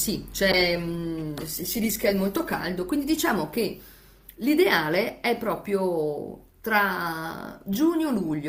sì, c'è, mm, si si rischia il molto caldo, quindi diciamo che L'ideale è proprio tra giugno-luglio